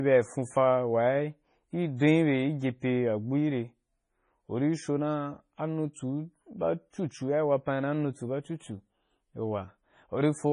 ba fufan wayi i do i ge agbu gi re. Uri bi sho dan a nutsu ba cucu ai wapan idan ai nutsu ba cucu, yauwa, uri fo